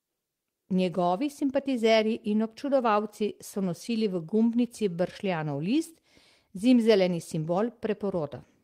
Njegovi simpatizerji in občudovalci so nosili v gumbnici bršljanov list, zimzeleni simbol preporoda.